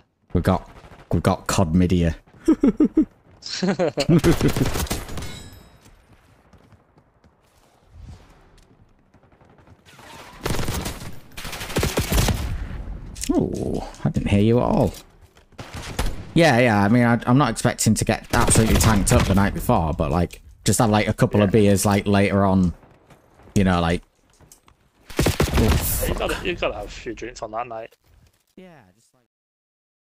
We've got we've got cod midia. oh, I didn't hear you at all. Yeah, yeah. I mean, I, am not expecting to get absolutely tanked up the night before, but like, just have like a couple yeah. of beers like later on. You know, like. Oh, you gotta, you gotta have a few drinks on that night. Yeah, just like, you know, even